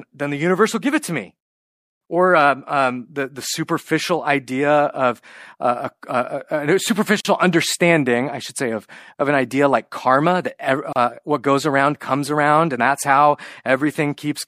then the universe will give it to me. Or um, um, the, the superficial idea of uh, a, a, a, superficial understanding, I should say, of, of an idea like karma, that uh, what goes around comes around, and that's how everything keeps